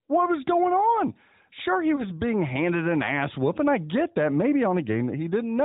What was going on? Sure, he was being handed an ass whooping. I get that. Maybe on a game that he didn't